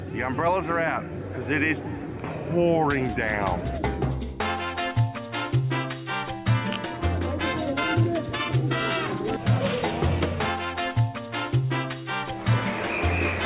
the umbrellas are out, because it is pouring down.